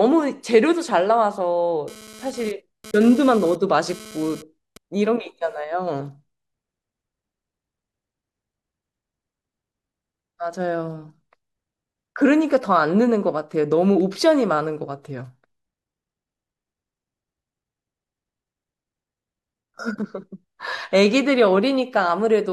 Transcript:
너무 재료도 잘 나와서 사실 연두만 넣어도 맛있고 이런 게 있잖아요. 맞아요. 그러니까 더 안 느는 것 같아요. 너무 옵션이 많은 것 같아요. 애기들이 어리니까